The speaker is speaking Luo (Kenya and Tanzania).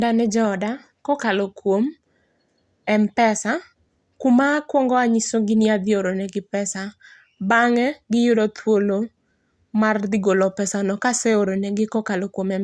ne jooda kokalo kuom Mpesa kuma akuongo anyisogi ni adhi oronegi pesa, bange giyudo thuolo mar dhi golo pesano kase oronegi kokalo kuom